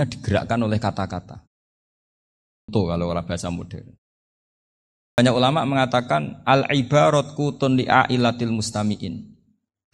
digerakkan oleh kata-kata moto kalau orang bahasa modern banyak ulama mengatakan al ibarat kutun li ailatil mustamiin